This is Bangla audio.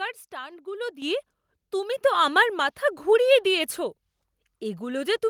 স্টান্টগুলো দিয়ে তুমি তো আমার মাথা ঘুরিয়ে দিয়েছো, এগুলো যে